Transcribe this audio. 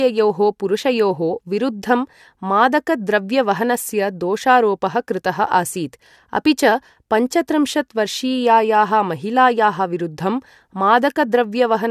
वर्षीययोः पुरुषयोः विरुद्धं मादकद्रव्यवहनस्य दोषारोपः कृतः आसीत्, अपि च पञ्चत्रिंशत् वर्षीयायाः महिलायाः विरुद्धं मादकद्रव्यवहनस्य